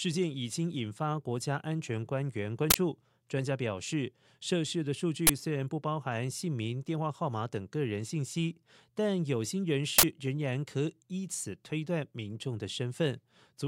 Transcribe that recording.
事件已经引发国家安全官员关注。专家表示，涉事的数据虽然不包含姓名、电话号码等个人信息，但有心人士仍然可以此推断民众的身份，足